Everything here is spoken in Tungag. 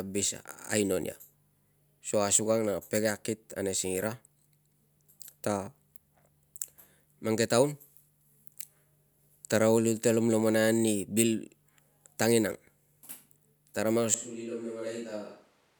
abis aino ria. So asugang no pege akit ane singira ta mang ke taun taroi ta li lomlomon tari bil tangirang tara mas lomlomon ta